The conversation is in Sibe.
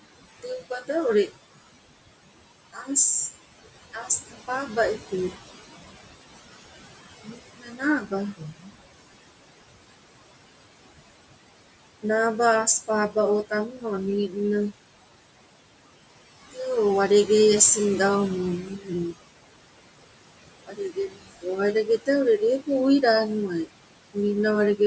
teuka tee ule aas, aas ka pala epe. Ninna naaba, naaba aas paaba o taumo ninna tee o walengei asing gaumo muule, walenge naake, walenge tee ule lepo uilanuwai ninna walenge